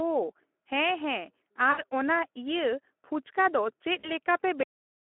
ᱳᱚ ᱦᱮᱸ ᱦᱮᱸ ᱟᱨ ᱚᱱᱟ ᱤᱭᱟᱹ ᱯᱷᱩᱪᱠᱟ ᱫᱚ ᱪᱮᱫ ᱞᱮᱠᱟ ᱯᱮ